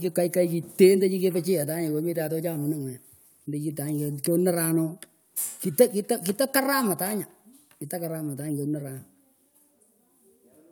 kikai kayh kiteh endachih kipichiy atanyah kyomitan kyochah mining wenah endachih tany kyo narah ooh kitah kitah karam atanguh kitakaram atanyah kyonaram